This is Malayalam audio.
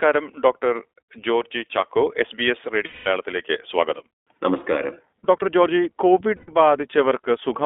നമസ്കാരം doctor Georgy Chacko S B S radio മലയാളത്തിലേക്ക് സ്വാഗതം നമസ്കാരം ഡോക്ടർ ജോർജി കോവിഡ് ബാധിച്ചവർക്ക്